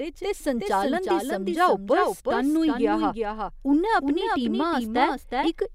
च ते संचालन दी समझा उप्पर सटन्न होई गेआ हा। उ'न्नै अपनी टीमा आस्तै